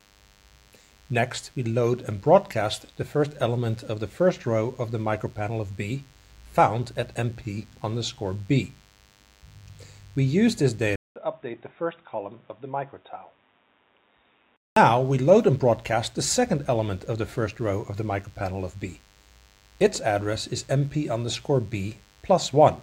Next, we load and broadcast the first element of the first row of the micropanel of B, found at mp underscore B. We use this data to update the first column of the microtile. Now we load and broadcast the second element of the first row of the micropanel of B. Its address is mp underscore B plus 1.